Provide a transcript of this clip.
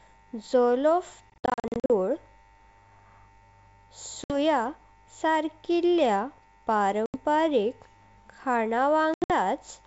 jollof तांदुळ, suya सारकिल्या पारंपरिक खानव्यांगा